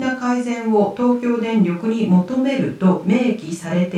な改善を東京電力に求めると明記されて